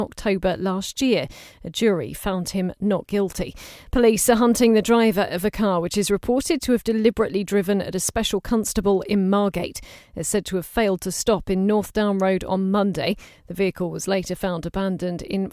October last year. A jury found him not guilty. Police are hunting the driver of a car which is reported to have deliberately driven at a special constable in Margate. It's said to have failed to stop in North Down Road on Monday. The vehicle was later found abandoned in